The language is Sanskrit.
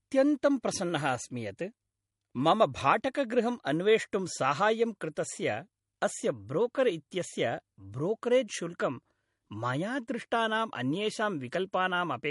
अत्यन्तं प्रसन्नः अस्मि यत्, मम भाटकगृहम् अन्वेष्टुं साहाय्यं कृतस्य अस्य ब्रोकर् इत्यस्य ब्रोकरेज् शुल्कं, मया दृष्टानाम् अन्येषां विकल्पानाम्